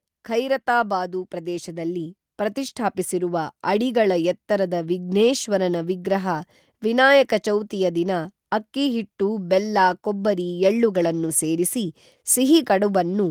ಖೈರತಾಬಾದು ಪ್ರದೇಶದಲ್ಲಿ ಪ್ರತಿಷ್ಠಾಪಿಸಿರುವ ಅಡಿಗಳ ಎತ್ತರದ ವಿಘ್ನೇಶ್ವರನ ವಿಗ್ರಹ ವಿನಾಯಕ ಚೌತಿಯ ದಿನ ಅಕ್ಕಿಹಿಟ್ಟು ಬೆಲ್ಲ ಕೊಬ್ಬರಿ ಎಳ್ಳುಗಳನ್ನು ಸೇರಿಸಿ ಸಿಹಿ ಕಡುಬನ್ನು